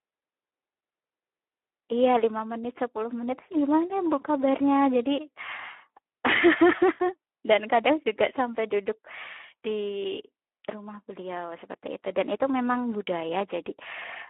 Iya, lima menit, 10 menit, "Eh, gimana ya, Bu kabarnya? Jadi, dan kadang juga sampai duduk di rumah beliau seperti itu. Dan itu memang budaya, jadi